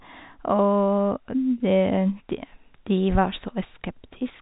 Og det de de var så skeptisk.